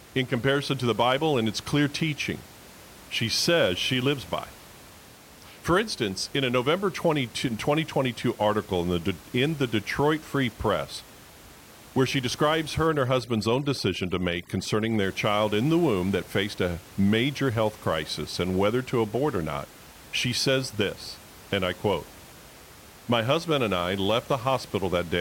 in comparison to the Bible and its clear teaching she says she lives by. For instance, in a November 2022 article in the, De- in the Detroit Free Press, where she describes her and her husband's own decision to make concerning their child in the womb that faced a major health crisis and whether to abort or not, she says this, and I quote My husband and I left the hospital that